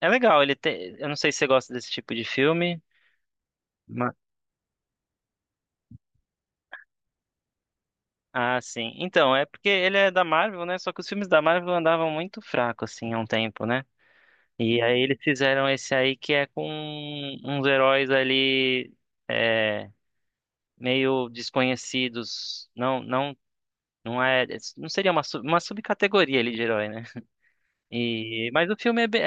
é legal. Ele tem, eu não sei se você gosta desse tipo de filme. ma- Ah, sim. Então, é porque ele é da Marvel, né? Só que os filmes da Marvel andavam muito fracos, assim, há um tempo, né? E aí eles fizeram esse aí que é com uns heróis ali. é, meio desconhecidos, não, não, não é, não seria uma, sub- uma subcategoria ali de herói, né? E, mas o filme é, be- é